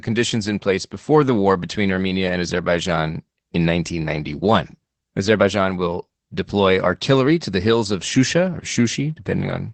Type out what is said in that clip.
conditions in place before the war between Armenia and Azerbaijan in 1991. Azerbaijan will deploy artillery to the hills of Shusha or Shushi, depending on